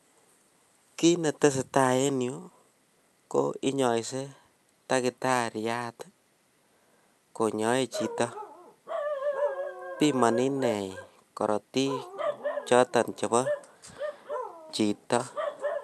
Kiit netesetaa en yuu ko inyoise takitariat konyoe chito, pimoni inei korotik choton chebo chito